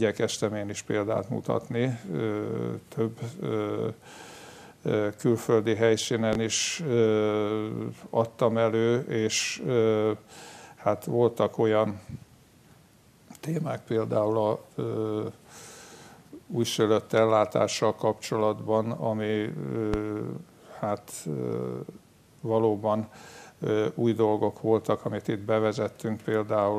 igyekeztem én is példát mutatni több külföldi helyszínen is adtam elő, és hát voltak olyan témák, például a újszülött ellátással kapcsolatban, ami hát valóban új dolgok voltak, amit itt bevezettünk, például